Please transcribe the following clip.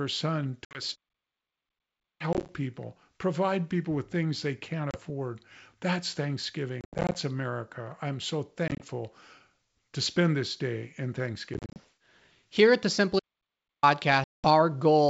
her son to establish. help people, provide people with things they can't afford. That's Thanksgiving. That's America. I'm so thankful to spend this day in Thanksgiving. Here at the Simply podcast, our goal